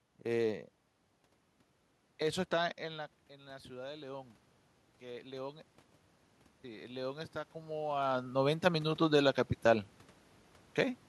Eh, eso está en la, en la ciudad de León, que León, sí, León está como a 90 minutos de la capital, ¿ok?